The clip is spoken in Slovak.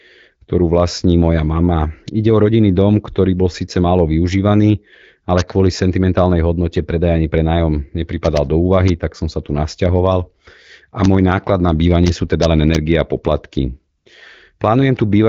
ktorú vlastní moja mama. Ide o rodinný dom, ktorý bol síce málo využívaný, ale kvôli sentimentálnej hodnote predaja ani nájom nepripadal do úvahy, tak som sa tu nasťahoval. A môj náklad na bývanie sú teda len energie a poplatky. Plánujem tu bývať